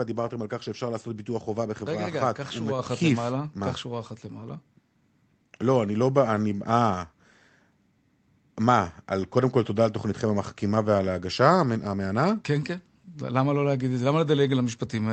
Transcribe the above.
ודיברתם על כך שאפשר לעשות ביטוח חובה בחברה רגע, אחת. רגע, רגע, קח שורה אחת למעלה. מה? קח שורה אחת למעלה. לא, אני לא ב... אני... אה... מה? על קודם כל תודה על תוכניתכם המחכימה ועל ההגשה המהנה? כן, כן. למה לא להגיד את זה? למה לדלג על המשפטים